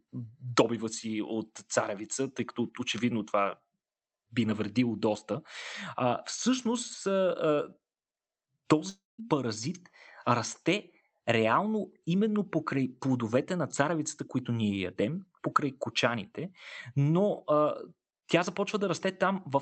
добива си от царевица, тъй като очевидно това би навредило доста. А, всъщност а, този паразит расте реално именно покрай плодовете на царевицата, които ние ядем, покрай кочаните, но а, тя започва да расте там в